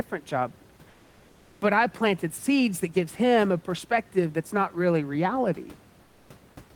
different job. But I planted seeds that gives him a perspective that's not really reality.